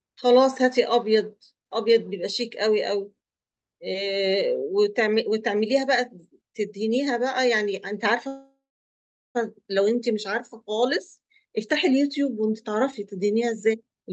خلاص هاتي ابيض ابيض بيبقى شيك قوي قوي إيه وتعمل وتعمليها بقى تدهنيها بقى يعني انت عارفه لو انت مش عارفه خالص افتحي اليوتيوب وانت تعرفي تدهنيها ازاي